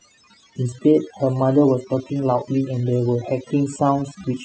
instead her mother was talking loudly and there were hacking sounds which